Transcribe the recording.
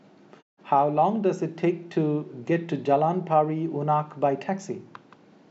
how long does it take to get to Jalan Pari Unak by taxi